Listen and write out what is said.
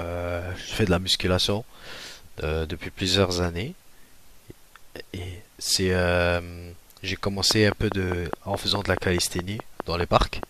euh, je fais de la musculation euh, depuis plusieurs années et c'est, euh, j'ai commencé un peu de, en faisant de la calisthénie dans les parcs